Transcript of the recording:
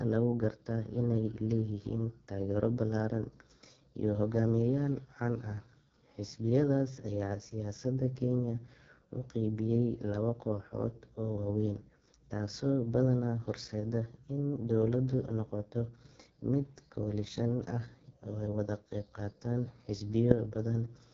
lagu gartaa inay leeyihiin taagero ballaaran iyo hogaamiyeyaal caan ah. Xisbiyadaas ayaa siyaasadda Kenya u qeybiyay labo kooxood oo waaweyn, taasoo badanaa horseedda in dowladdu noqoto mid koalishan ah oo ay ka wada qeybqaataan xisbiyo badan.